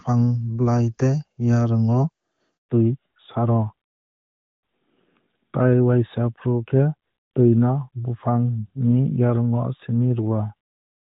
bufang blai tei yarwng o twui sar o. Tai waisa fru khe twui no bufangni yarwng o simi rwio.